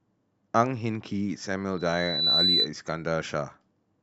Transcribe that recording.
Ang Hin Kee Samuel Dyer and Ali Iskandar Shah